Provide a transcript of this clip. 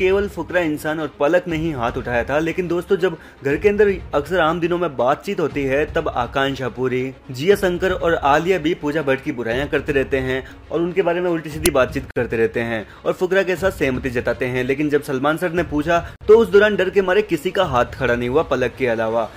केवल फुकरा इंसान और पलक ने ही हाथ उठाया था लेकिन दोस्तों जब घर के अंदर अक्सर आम दिनों में बातचीत होती है तब आकांक्षा पूरी जिया शंकर और आलिया भी पूजा भट्ट की बुराइयां करते रहते हैं और उनके बारे में उल्टी सीधी बातचीत करते रहते हैं और फुकरा के साथ सहमति जताते हैं लेकिन जब सलमान सर ने पूछा तो उस दौरान डर के मारे किसी का हाथ खड़ा नहीं हुआ पलक के अलावा